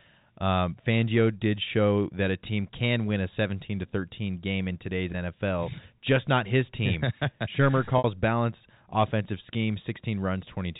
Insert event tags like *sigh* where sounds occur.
um, Fangio did show that a team can win a 17 to 13 game in today's NFL, *laughs* just not his team. Shurmur calls balanced offensive scheme, 16 runs, 22